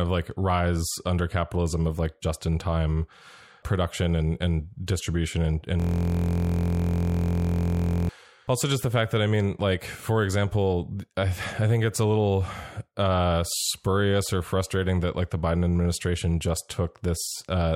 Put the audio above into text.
of like rise under capitalism of like just in time production and and distribution and, and also just the fact that I mean, like for example, I, I think it's a little uh, spurious or frustrating that like the Biden administration just took this uh,